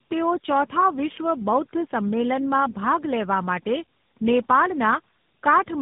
તેઓ ચોથા વિશ્વ બૌદ્ધ સંમેલનમાં ભાગ લેવા માટે નેપાળના